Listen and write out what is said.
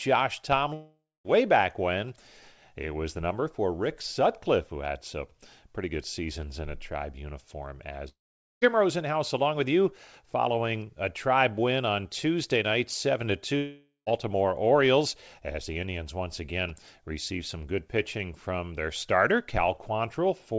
Josh Tomlin, way back when. It was the number for Rick Sutcliffe, who had some pretty good seasons in a tribe uniform as Jim Rosenhaus along with you following a tribe win on Tuesday night 7 to 2 Baltimore Orioles as the Indians once again received some good pitching from their starter Cal Quantrill, four